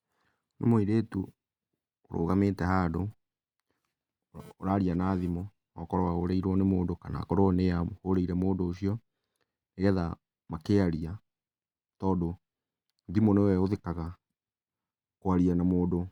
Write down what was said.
Nĩ mũirĩtu, ũrũgamĩte handũ, ũraria na thimũ, okorwo ahũrĩirwo nĩ mũndũ kana akorwo nĩye ahũrĩire mũndũ ũcio, nĩ getha makĩaria tondũ thimũ nĩyo ĩhũthĩkaga kwaria na mũndũ